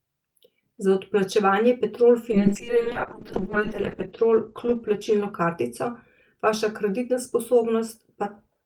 Za odplačevanje Petrol financiranja potrebujete le Petrol klub plačilno kartico, vaša kreditna sposobnost pa